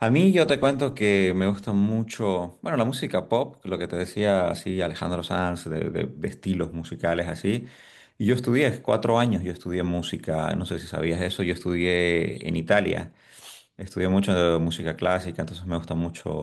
A mí yo te cuento que me gusta mucho, bueno, la música pop, lo que te decía así Alejandro Sanz, de, de- de estilos musicales así. Y yo estudié, cuatro años yo estudié música, no sé si sabías eso, yo estudié en Italia, estudié mucho de música clásica, entonces me gusta mucho